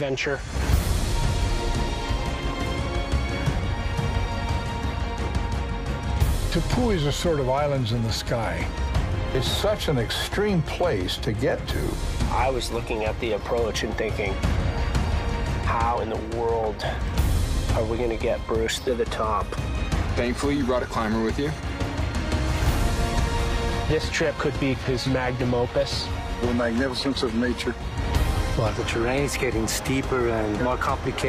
adventure. is are sort of islands in the sky. It's such an extreme place to get to. I was looking at the approach and thinking, how in the world are we going to get Bruce to the top? Thankfully, you brought a climber with you. This trip could be his magnum opus. The magnificence of nature. But the terrain is getting steeper and more complicated.